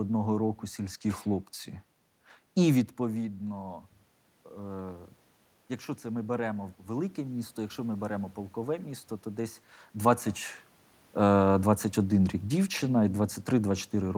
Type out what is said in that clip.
року сільські хлопці. І відповідно, е, якщо це ми беремо велике місто, якщо ми беремо полкове місто, то десь 20, е, 21 рік дівчина і 23-24